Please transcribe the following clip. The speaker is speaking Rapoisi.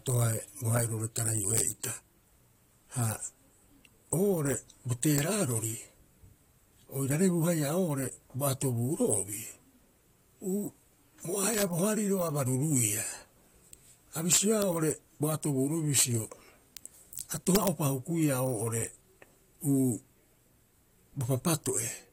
hae bo hae'oro roo'ore Tarai'o'ee'ita. Ha oo'ore bo teera'arori, oirarebuu haia oo'ore bo atobuuro'obi uu, bo ahe'a bo hariro a baruruiia. A bisioea oo'ore bo atoobuuro'obi bisio, a toha'upa hukuiia oo'ore uu, bo papato'e.